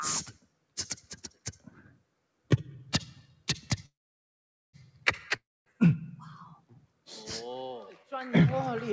哇，厉